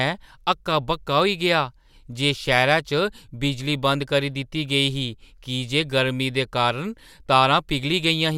हक्का-बक्का होई गेआ जे शैह्‌रै च बिजली बंद करी दित्ती गेई ही की जे गर्मी दे कारण तारां पिघली गेइयां